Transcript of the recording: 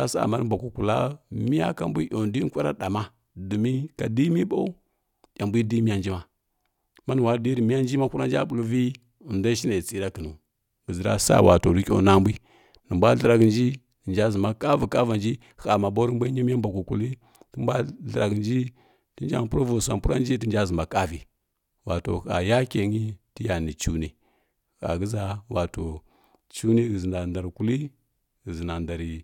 həʒəra ma mbwa kukula miya ko mbwi iyo ndwi kwar ɗa ma domin ka dimi bow a mbwi kwara ɗa ma, ma nuwa kwara diri miya nji ma huranja miəghəvi ndwo shi nə tsəra kənu həʒara sa wato rə hya nwa mbwi nə mbwa uləra hənji nənja ʒəma kovə- kavanji ha ma bo rə mbwa nyi miya mbwa kukui tə thləra hənji rənta purvi swa puranji rənja ʒəma kavi wato ha yakə nəghə tə ya nə cuni ha həʒə wato cuni həna ndarə kulli həʒəna nda rə.